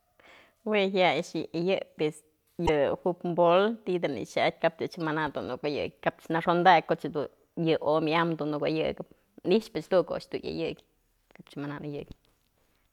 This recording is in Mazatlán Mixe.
Jue jaya'ay a'ax mas ëyë'ëp es, yë futbol tidën yë xa'atyë kap ëch mana du nuk ayëkyë kap nëxondakyë koch yëdun omyam nuk ayëkëp, nixpëch dun ko'o a'ax ëyëk kapch mana nëyëk.